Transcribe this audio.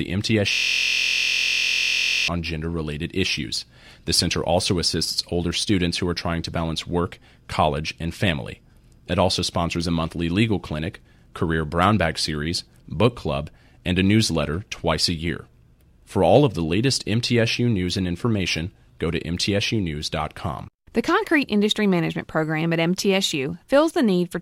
the MTSU on gender related issues. The center also assists older students who are trying to balance work, college, and family. It also sponsors a monthly legal clinic, career bag series, book club, and a newsletter twice a year. For all of the latest MTSU news and information, go to MTSUnews.com. The Concrete Industry Management Program at MTSU fills the need for